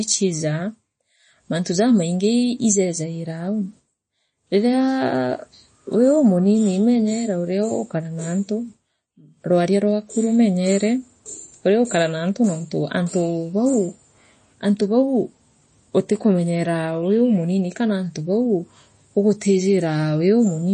ichijaa mantu jamaingi ii iijejairaa riria wi uumunini menyeera urio ugukarania naantu rwaana rwaku rumenyere uria ukara naantu noontu antu bau antu bau utikumenyera wii umunini kana antu bau uguti jire wiumunini